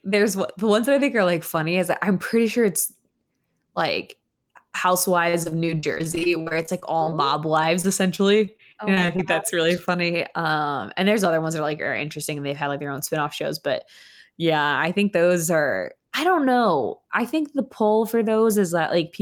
there's the ones that I think are like funny is I'm pretty sure it's like Housewives of New Jersey, where it's like all oh. mob wives essentially. Oh and I think gosh. that's really funny. Um, and there's other ones that are like are interesting and they've had like their own spin-off shows, but yeah, I think those are I don't know. I think the pull for those is that like